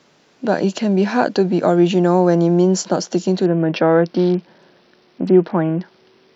but IT can be hard to be original when IT means not sticking to the majority viewpoint